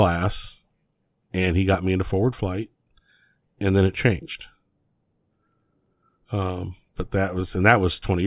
class and he got me into forward flight and then it changed. Um, but that was, and that was 20